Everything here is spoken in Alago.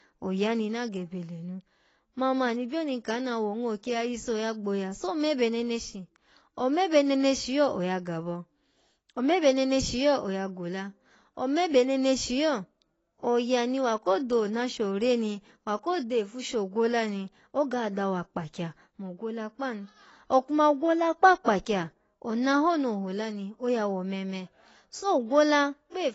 Oya ni na gebe lenu mamani byoni nka ni awongo kyi ya yiso oya gboya so mebe neneshi omebe neneshi yo oya gabo omebe neneshi yo oya gola omebe neneshiyo, oya ni wako dona sho re ni, kwa ko efu sho gwola ni, oga dawakpakya mo gwola kpanu okuma gwola kpakpakya, ona ho no hola ni oya womeme so gwola